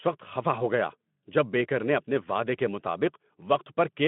وقت خفا ہو گیا جب بیکر نے اپنے وعدے کے مطابق وقت پر کیک